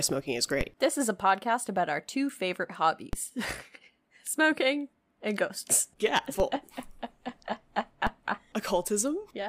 smoking is great. This is a podcast about our two favorite hobbies smoking and ghosts. Yeah, Occultism? Yeah.